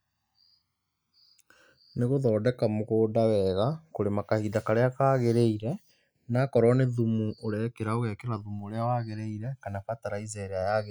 Nĩgũthondeka mũgũnda wega, kũrĩma kahinda karĩa kagĩrĩire na akorwo nĩ thumu ũrekĩra ũgĩkĩra thumu ũria wagĩrĩire kana fertilizer ĩrĩa